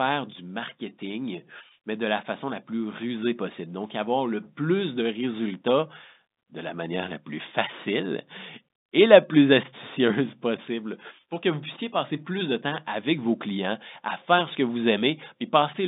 faire du marketing, mais de la façon la plus rusée possible. Donc, avoir le plus de résultats de la manière la plus facile et la plus astucieuse possible pour que vous puissiez passer plus de temps avec vos clients, à faire ce que vous aimez, et passer